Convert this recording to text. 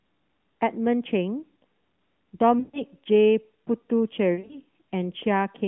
Edmund Cheng Dominic J Puthucheary and Chia